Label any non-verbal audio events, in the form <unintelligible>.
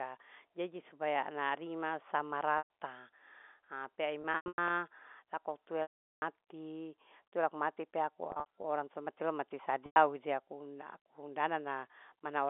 jadi supaya ana rima sama rata <hesitation> pea imama lako au tue mati tue laku mati pea aku aku orang <unintelligible> mati sadiau au undana na mana